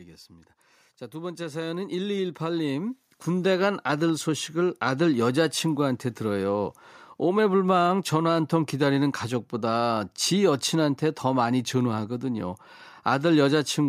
올려드리겠습니다. 자, 두 번째 사연은 1218님. 군대 간 아들 소식을 아들 여자친구한테 들어요. 오매불망 전화 한 통 기다리는 가족보다 지 여친한테 더 많이 전화하거든요. 아들 여자친구한테